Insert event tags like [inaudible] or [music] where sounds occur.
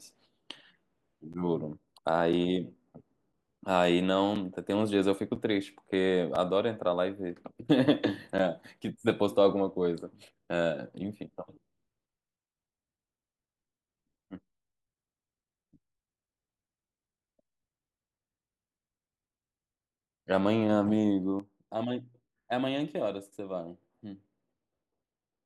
juro. Aí, aí não, tem uns dias eu fico triste, porque adoro entrar lá e ver [laughs] É, que você postou alguma coisa. É, enfim. É Amanhã, amigo. Amanhã... É amanhã que horas que você vai? Hum.